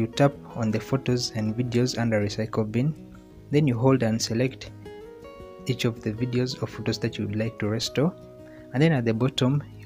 tap on the photos and videos under Recycle Bin. Then you hold and select each of the videos or photos that you would like to restore and then at the bottom you